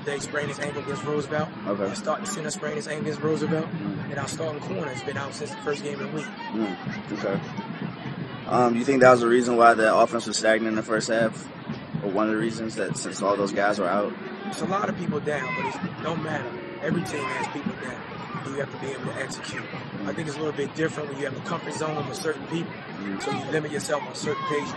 today sprained his ankle against Roosevelt. Okay. Our starting center sprained his ankle against Roosevelt. Mm. And our starting corner has been out since the first game of the week. Mm. Okay. Um, you think that was the reason why the offense was stagnant in the first half? Or one of the reasons that since all those guys were out? It's a lot of people down, but it don't matter. Every team has people down you have to be able to execute. I think it's a little bit different when you have a comfort zone with certain people. So you limit yourself on certain days you're